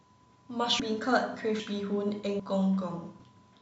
mushroom beancurd crayfish beehoon and Gong Gong